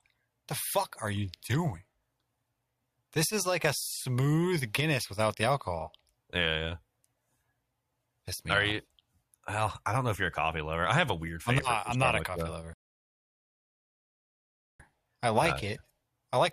the fuck are you doing? This is like a smooth Guinness without the alcohol. Yeah, yeah. Pissed me. Are off. you? Well, I don't know if you're a coffee lover. I have a weird. I'm not, I'm not a coffee though. lover. I like uh, it. I like